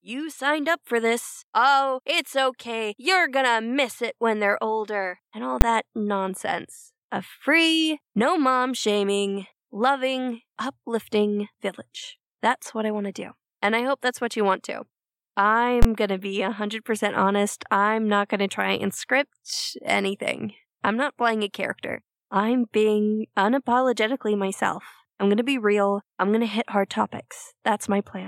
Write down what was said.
you signed up for this. Oh, it's okay. You're gonna miss it when they're older. And all that nonsense. A free, no mom shaming, loving, uplifting village. That's what I want to do. And I hope that's what you want to. I'm going to be 100% honest. I'm not going to try and script anything. I'm not playing a character. I'm being unapologetically myself. I'm going to be real. I'm going to hit hard topics. That's my plan.